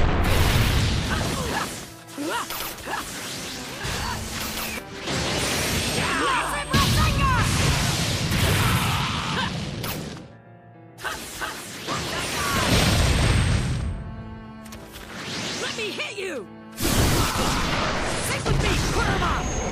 Let me hit you! Stick with me, Kurama!